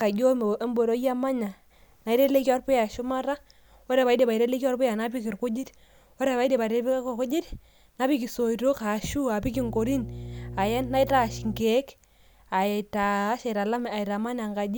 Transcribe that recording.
kenkaji orboroi amanya, naiteleki orpuya shumata. Ore paidip aiteleki orpuya napik irkujit. Ore paidip atipika irkujit, napik isoitok ashu apik inkorin aen naitash inkeek, aitaash aitaman enkaji,